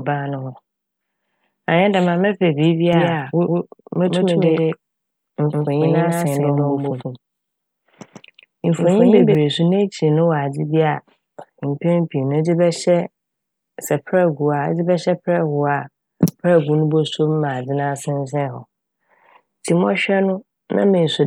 ban no ho. Annyɛ dɛm a mɛpɛ biibi a wo- motum de mfonyin na asɛn do a ɔmmbɔ famu. Mfonyin bebree so n'ekyir no wɔ adze bi a mpɛn pii no edze bɛhyɛ sɛ prɛgow a, edze bɛhyɛ prɛgow a, prɛgow no bosuo mu ma a adze no asensɛɛn hɔ. Ntsi mɔhwɛ no ma mesuo